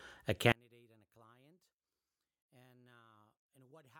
a candidate and a client and uh, and what